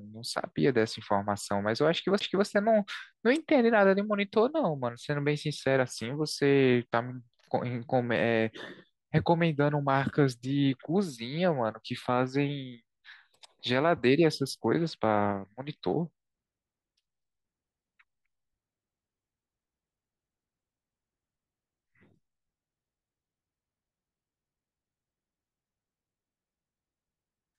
não sabia dessa informação, mas eu acho que você não, não entende nada de monitor, não, mano. Sendo bem sincero assim, você tá me co- em- com- é, recomendando marcas de cozinha, mano, que fazem Geladeira e essas coisas para monitor?